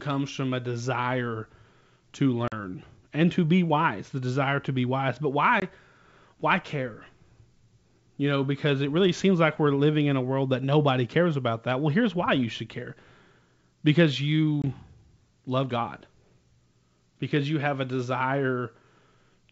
comes from a desire to learn and to be wise, the desire to be wise. But why why care? You know, because it really seems like we're living in a world that nobody cares about that. Well, here's why you should care. Because you love God. Because you have a desire